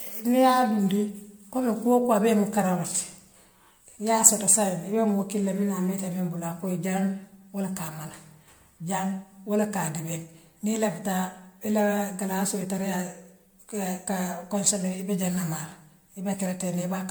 niŋ yaa dundi kommu kuwoo kuu abee muŋ karaŋoo leti ňiŋ yaa soto saaňee ibe moo kilile minaa a meeta bee bulu la ako ye jaŋ woo la kaa mala jaŋ woo laka dibeŋ nii ilaftaa ilaa galasso ye tariaa kee kaa konsele ibe jaŋ le maale ibe kele teŋ ne ibaa